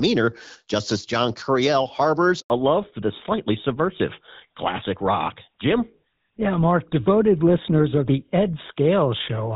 demeanor, Justice John Couriel harbors a love for the slightly subversive classic rock. Jim? Yeah, Mark, devoted listeners of the Ed Scales show